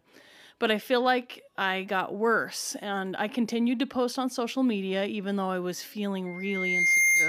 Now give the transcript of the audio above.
But I feel like I got worse, and I continued to post on social media even though I was feeling really insecure.